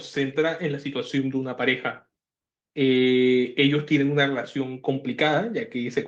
centra en la situación de una pareja Eh, ellos tienen una relación complicada, ya que se